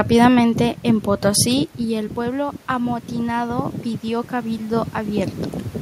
rápidamente en Potosí y el pueblo amotinado pidió cabildo abierto.